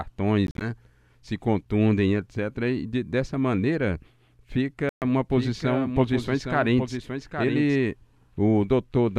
cartões, né? Se contundem, etc. E de, dessa maneira fica uma posição, posições carentes. Ele, o doutor